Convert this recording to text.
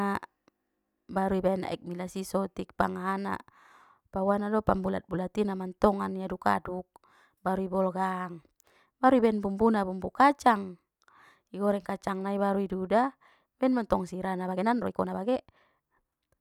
baru ibaen aek milasi sotik, pang ahana, pawana do pambulat bulatina mantongan i aduk aduk, baru ibolgang, baru ibaen bumbuna bumbu kacang, i goreng kacang nai baru i duda, baen mantong sirana bagenan roikona bage.